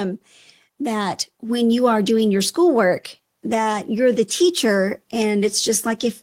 them that when you are doing your schoolwork, that you're the teacher. And it's just like if